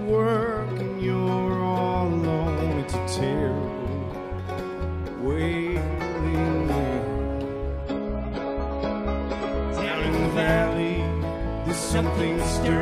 work and you're all alone It's a terrible wailing wind Down in the valley there's something stirring